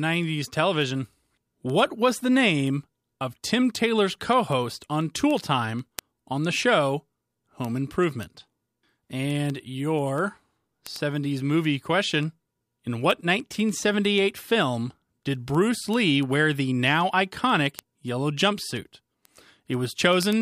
90s television. What was the name of Tim Taylor's co host on Tool Time on the show Home Improvement? And your 70s movie question In what 1978 film did Bruce Lee wear the now iconic yellow jumpsuit? It was chosen